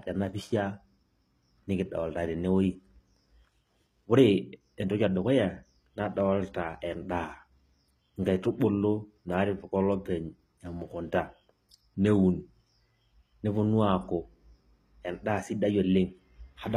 tena pisha nikidolta tene wuei. Ore entoki edukuya nikidolta endaa, nkaitubulu natipika olopeny emukunta, neun , neponu aaku endaa sidai oleng.